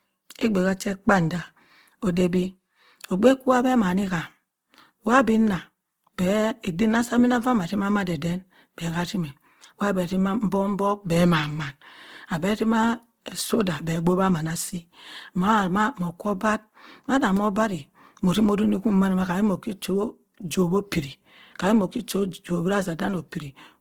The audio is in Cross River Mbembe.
egbeha che kpandah ode- bi ogbe kwa beh amani ham wah abin nna beh eden samina avat nah atima dedeh beh hah atime wah abeh atimi mbok mbok beh manman abeh timah soda beh gbowaman asi ma mohr okwu obarr mata mohr obarreh moh utimo enineyon mma hemo ochu chu bo piri kah ma keh cho pob egbira sadeneh opiri